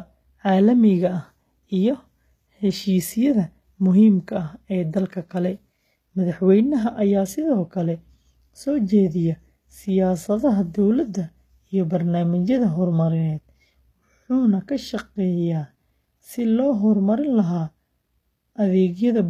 caalamiga ah iyo heshiisyada muhiimka ah ee dalalka kale. Madaxweynaha ayaa sidoo kale soo jeediya siyaasadaha dowladda iyo barnaamijyada horumarineed, wuxuuna ka shaqeeyaa sidii loo horumarin lahaa adeegyada